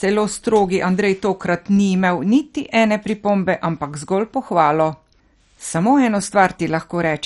Celo strogi Andrej tokrat ni imel niti ene pripombe, ampak zgolj pohvalo: "Samo eno stvar ti lahko rečem.